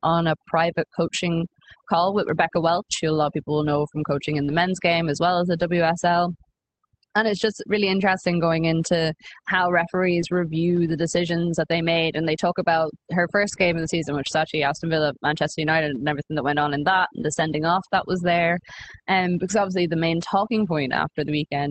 on a private coaching call with Rebecca Welch, who a lot of people will know from coaching in the men's game as well as the WSL. And it's just really interesting going into how referees review the decisions that they made. And they talk about her first game of the season, which was actually Aston Villa, Manchester United, and everything that went on in that, and the sending off that was there. Um, because obviously, the main talking point after the weekend